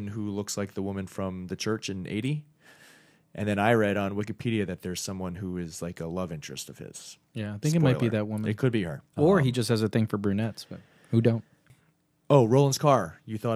who looks like the woman from the church in 80. And then I read on Wikipedia that there's someone who is like a love interest of his. Yeah, I think Spoiler. it might be that woman. It could be her. Or um, he just has a thing for brunettes, but who don't? Oh, Roland's car. You thought